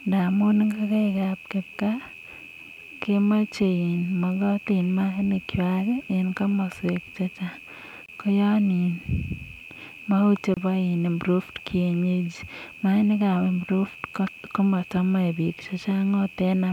ndamun ingokenik chebo kipkaa kemoche, mogotin maanikwak en komoswek che chang. Ko yon iin, mou chepo improved kienyeji. Maanik ab improved ko motomoe biik che chang ot en